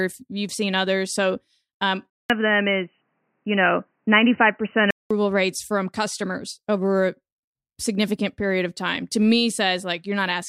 if you've seen others. So, um, one of them is, you know, 95% approval rates from customers over a significant period of time to me says like you're not asking